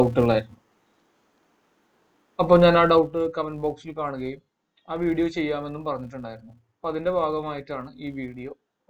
ഡൗട്ടുകളായിരുന്നു അപ്പോൾ ഞാൻ ആ ഡൗട്ട് കമന്റ് ബോക്സിൽ കാണുകയും ആ വീഡിയോ ചെയ്യാമെന്നും പറഞ്ഞിട്ടുണ്ടായിരുന്നു അപ്പോൾ അതിന്റെ ഭാഗമായിട്ടാണ് ഈ വീഡിയോ